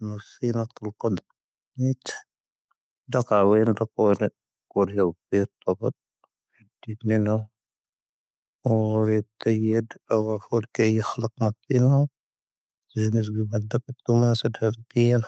ⵎⵓⵙⵉ ⵏⴰⵜⵉⵍ ⴽⵓⵏⵜ ⵜⴰⵇⴰⵡⴻⵉⵏ ⵜⵓⴽ ⵜⵓⴷⵏⵉⵢⵓⵏoⵉ ⵀⵓⵓ ⵏⵢⵉⵜ ⵀⵓⵔⴽⴰⵢⵉⵜ ⵀⵉⵎⴰⵣ ⴱⵓⵏⴰⴽ